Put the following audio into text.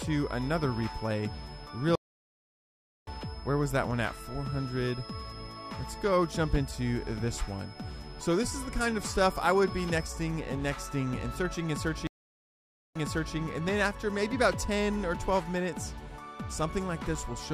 to another replay real where was that one at? 400. Let's go jump into this one. So this is the kind of stuff I would be nexting and nexting and searching and searching. And then after maybe about 10 or 12 minutes, something like this will show